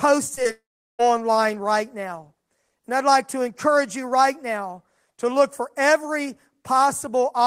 Post it online right now. And I'd like to encourage you right now to look for every possible